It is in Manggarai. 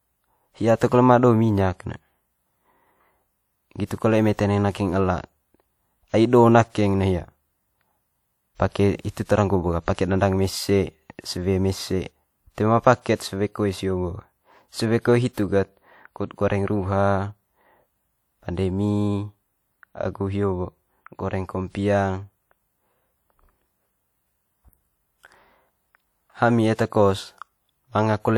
Hia toe kole ma do minyak ne, nggitu kole eme teneng nakeng ela ai do nakeng ne hia pake itu tara nggo'o bo gah pake dandang mese, sewe mese toe ma pake'd sewe koe sio bo ga. Sewe koe hitu ked kut goreng ruha, pande mi agu hio bo goreng kompiang. Hami eta kos manga kole